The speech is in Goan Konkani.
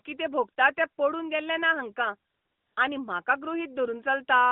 कितें भोगतां तें पडून गेल्लें ना हांकां, आनी म्हाका गृहीत धरून चलतात?